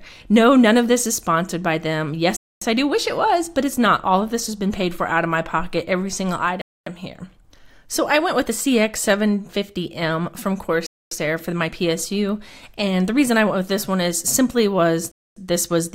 No, none of this is sponsored by them. Yes, I do wish it was, but it's not. All of this has been paid for out of my pocket, every single item here. So I went with the CX750M from Corsair for my PSU, and the reason I went with this one is simply was this was